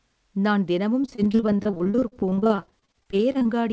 நான் தினமும் சென்று வந்த உள்ளூர் பூங்கா பேரங்காடியாக